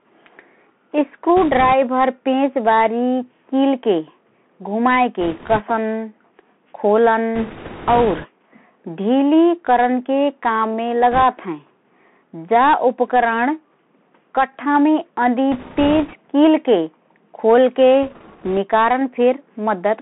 Screw driver पेँच बारी किलके घुमाएके कसन, खोलन और ढिली करनके काममे लगात हएँ । जा उपकरण कठ्ठामे अँदि पेँच किलके खोलके निकारन फिर मद्दत